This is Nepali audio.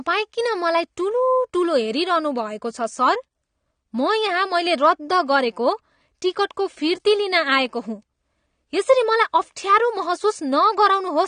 तपाईँ किन मलाई टुलुटुलु हेरिरहनुभएको छ सर? म यहाँ मैले रद्द गरेको टिकटको फिर्ती लिन आएको हुँ। यसरी मलाई अफ्ठ्यारो महसुस नगराउनुहोस्